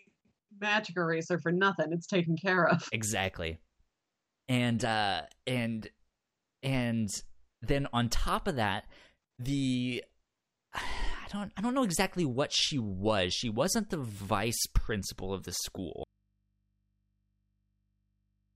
Magic Eraser for nothing. It's taken care of. Exactly. And uh and and then on top of that, the I don't I don't know exactly what she was. She wasn't the vice principal of the school.